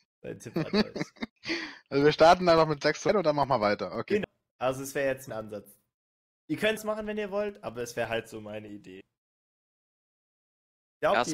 Mein Tipp Also wir starten einfach mit 6-0 rein und dann machen wir weiter. Okay. Genau. Also es wäre jetzt Ansatz. Ihr könnt machen, wenn ihr wollt, aber es wäre halt so meine Idee. Glaub,